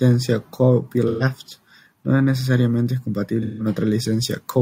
licencia copyleft no necesariamente es compatible otra licencia